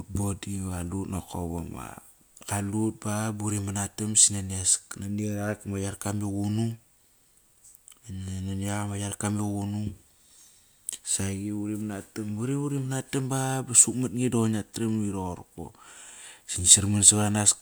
ut body, qalut nakop ama kalut ba, ba uri manatam Ma iarka me qunung, nani ak ama iarka ma qunung, saqi uri manatam. Qari uri manatam ba, ba suk mat nge da qoir ngia tram i roqorko. Ngi sarman savaranas